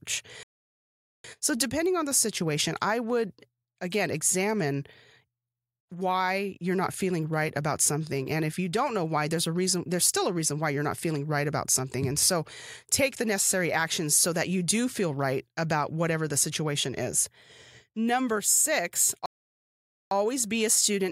So, depending on the situation, I would again examine why you're not feeling right about something. And if you don't know why, there's a reason, there's still a reason why you're not feeling right about something. And so, take the necessary actions so that you do feel right about whatever the situation is. Number six, always be a student